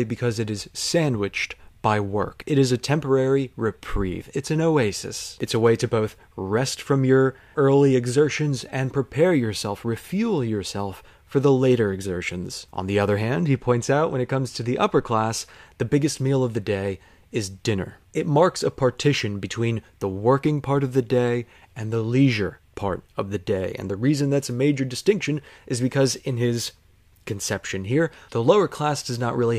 because it is sandwiched by work. It is a temporary reprieve, it's an oasis. It's a way to both rest from your early exertions and prepare yourself, refuel yourself for the later exertions. On the other hand, he points out when it comes to the upper class, the biggest meal of the day is dinner. It marks a partition between the working part of the day and the leisure part of the day. And the reason that's a major distinction is because in his conception here, the lower class does not really